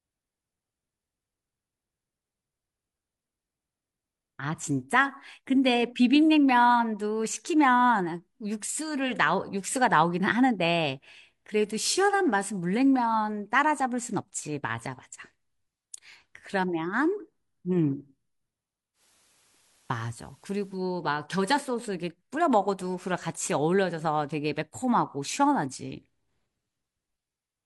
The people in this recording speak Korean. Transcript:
아, 진짜? 근데 비빔냉면도 시키면 육수를 나오, 육수가 나오기는 하는데, 그래도 시원한 맛은 물냉면 따라잡을 순 없지. 맞아, 맞아. 그러면, 음, 맞아. 그리고 막 겨자 소스 이렇게 뿌려 먹어도 그랑 같이 어울려져서 되게 매콤하고 시원하지.